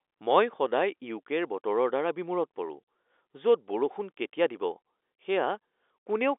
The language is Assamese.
মই সদায় ইউকে-ৰ বতৰৰ দ্বাৰা বিমোৰত পৰো য'ত বৰষুণ কেতিয়া দিব সেয়া কোনেও